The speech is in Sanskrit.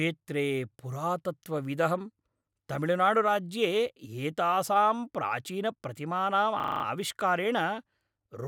क्षेत्रे पुरातत्त्वविदहं, तमिळनाडुराज्ये एतासां प्राचीनप्रतिमानाम् आविष्कारेण